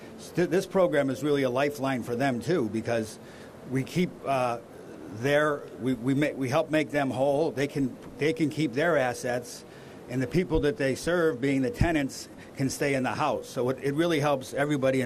this program is really a lifeline for them, too, because we keep uh, their we we, we help make them whole. They can they can keep their assets, and the people that they serve, being the tenants, can stay in the house. So it, it really helps everybody